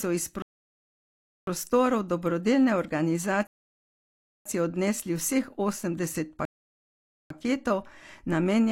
so iz prostorov dobrodelne organizacije odnesli vseh osemdeset paketov, namenjenih